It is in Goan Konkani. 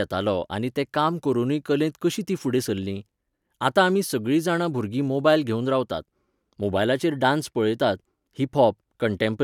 येतालो आनी ते काम करूनय कलेंत कशी तीं फुडें सरलीं? आतां आमी सगळीं जाणां भुरगीं मोबायल घेवन रावतात. मोबायलाचेर डान्स पळयतात, हिप हॉप, कण्टॅम्पररी.